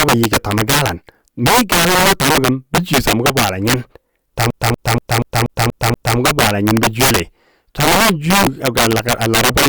yɨ gə twamɔ galan mi galan wo a twamɔ gəm bə jwiyo twamgo bwaala nyin twamgɔ bwaala nyin bɔ jwiyole lei twam nan jwiyo a lara buri